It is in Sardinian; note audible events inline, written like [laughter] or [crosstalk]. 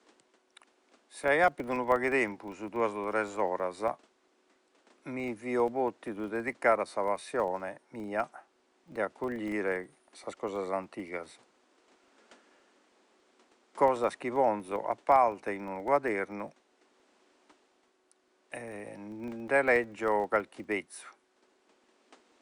Si aio appidu unu pagu e tempus, duas o tres oras, mi fio potidu dedicare a sa passione mia de accoglire sas cosas antigas. Cosas chi ponzo a parte in unu quadernu e [hesitation] nde leggio carchi pezzu.